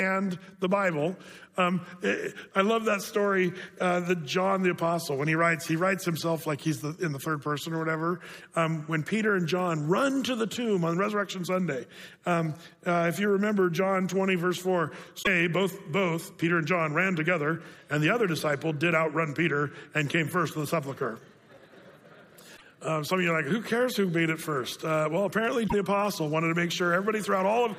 and the Bible. Um, eh, eh, I love that story uh, John the Apostle, when he writes, he writes himself like he's the, in the third person or whatever. Um, when Peter and John run to the tomb on Resurrection Sunday, um, uh, if you remember John 20, verse 4, they, both, both, Peter and John, ran together, and the other disciple did outrun Peter and came first to the sepulchre. Um, some of you are like, who cares who made it first? Uh, well, apparently the Apostle wanted to make sure everybody throughout all of